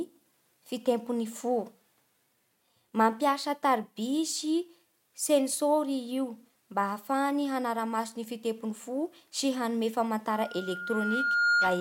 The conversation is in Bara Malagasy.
fitepon'ny fo, mampiasa taribia sy sensor i io mba ahafahany manara-maso ny fitepon'ny fo sy hanome famantara elektrônika raha